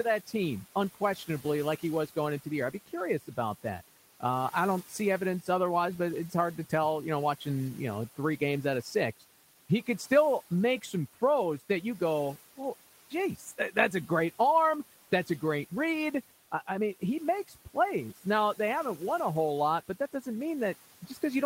that team, unquestionably, like he was going into the year. I'd be curious about that. Uh, I don't see evidence otherwise, but it's hard to tell, you know, watching, you know, three games out of six. He could still make some throws that you go, oh, Jeez, that's a great arm. That's a great read. I mean, he makes plays. Now, they haven't won a whole lot, but that doesn't mean that just because you